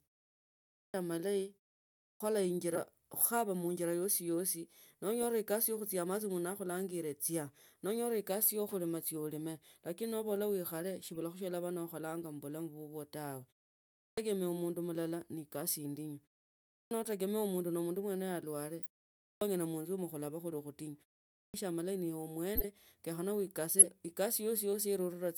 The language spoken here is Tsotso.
amalayi khukhola injila khukhaba muinjila yesi yesi nonyora ekasi yakhuchia machi mundu nakhulangile chia nonyda ekasi ya khulimo chia ulime lakini nobola uikhabe silikho si olaba nokhola mubulamu bubwo tawe okhutegemea mundu mulala ni kasi indinyu notigemea mundu mulala ni kasi indinyu sichira notigemea mundu mulala ni kasi indinyu sichira notegemea mundu mwene alalwa okhukhonyana munzu mla ba muli khubutinyu kho amaisha amalayi nibe mwana kabida uikase kasi yosi yosi ila